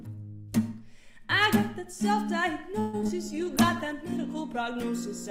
I got that self-diagnosis, you got that medical prognosis,